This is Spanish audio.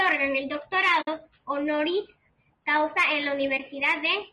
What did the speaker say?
otorgan el doctorado honoris causa en la Universidad de